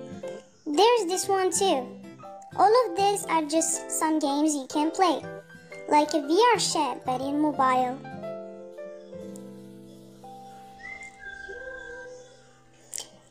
There's this one too. All of these are just some games you can play, like a VR chat but in mobile.